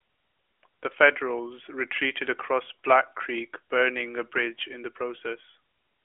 The Federals retreated across Black Creek burning a bridge in the process.